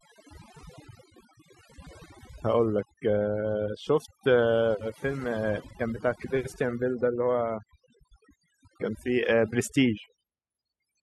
هقول لك آه، شفت آه، فيلم آه، كان بتاع كريستيان بيل ده اللي هو كان فيه آه، برستيج